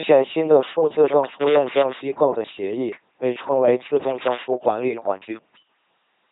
现新的数字证书认证机构的协议被称为自动证书管理环境。